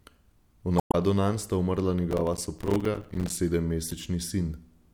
V napadu nanj sta umrla njegova soproga in sedemmesečni sin.